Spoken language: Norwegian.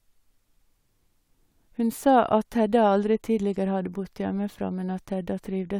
Hun sa at Hedda aldri tidligere hadde bodd hjemmefra, men at Hedda trivdes